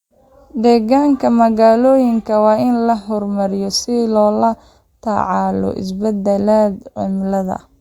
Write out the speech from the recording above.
Deegaanka magaalooyinka waa in la horumariyo si loola tacaalo isbedelada cimilada.